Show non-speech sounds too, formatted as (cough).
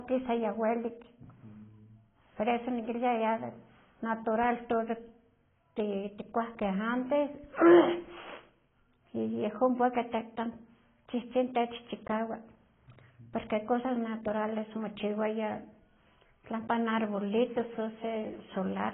kisa ya welik, por eso nikilia ya de natural todo tikuahkeh antes (noise) y yehon pue ke tan- tzihtzin techchikawa, porque cosas naturales mochiwaya, tla pan arbolitos o se solar